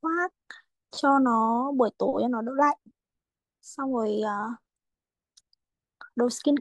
khoác cho nó buổi tối cho nó đỡ lạnh. Xong rồi à, đồ skincare